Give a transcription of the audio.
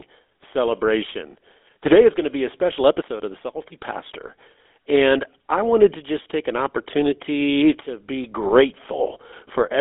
celebration. Today is going to be a special episode of The Salty Pastor. And I wanted to just take an opportunity to be grateful for